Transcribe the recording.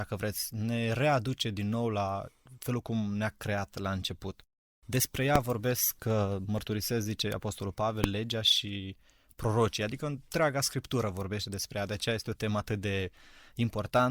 dacă vreți, ne readuce din nou la felul cum ne-a creat la început. Despre ea vorbesc, că mărturisesc, zice Apostolul Pavel, legea și prorocii, adică întreaga scriptură vorbește despre ea, de aceea este o temă atât de importantă,